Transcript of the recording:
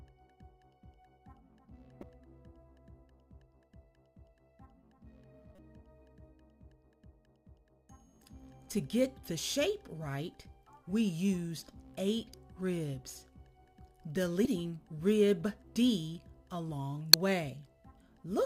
To get the shape right, we used eight ribs, deleting rib D along way. Look